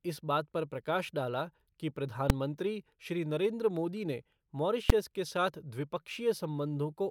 इस बात पर प्रकाश डाला कि प्रधानमंत्री, श्री नरेन्द्र मोदी ने मॉरीशस के साथ द्विपक्षीय संबंधों को